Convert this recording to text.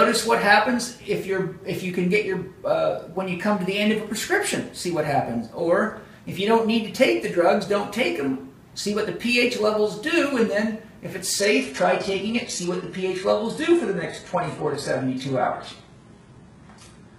notice what happens if you're if you can get your uh, when you come to the end of a prescription. See what happens. Or if you don't need to take the drugs, don't take them. See what the pH levels do, and then if it's safe, try taking it, see what the pH levels do for the next 24 to 72 hours.